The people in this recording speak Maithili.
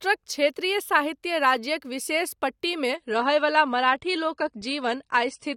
क्षेत्रीय साहित्य राज्यक विशेष पट्टीमे रहयबला मराठी लोकक जीवन आ स्थिति